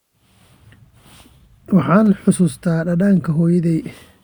Waxaan xusuustaa dhadhanka hooyaday.